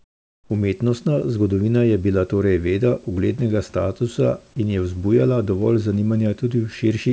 Umetnostna zgodovina je bila torej veda uglednega statusa in je vzbujala dovolj zanimanja tudi v širši